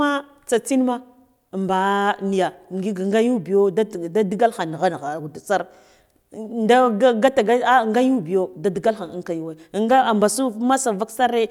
tsatsinma baa miya nsik nga yuw biyo da da digalkha nigha nigha gud sire nga nga ai nga yuw biyo da digalkha inka yuwe nga a mɓasu masci lavak sare